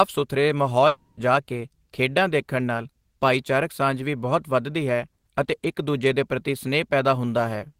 ਸੁਥਰੇ ਮਾਹੌਲ ਜਾ ਕੇ ਖੇਡਾਂ ਦੇਖਣ ਨਾਲ ਭਾਈਚਾਰਕ ਸਾਂਝ ਵੀ ਬਹੁਤ ਵੱਧਦੀ ਹੈ ਅਤੇ ਇੱਕ ਦੂਜੇ ਦੇ ਪ੍ਰਤੀ ਸਨੇਹ ਪੈਦਾ ਹੁੰਦਾ ਹੈ।